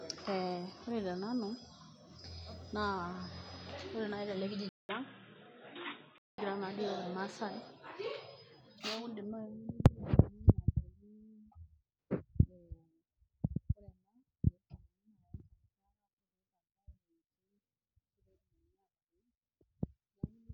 ore tenanu naa ore naaji tele kijiji lang'.ekira nadoi iyiook ilmaasai, neeku iidim naayi..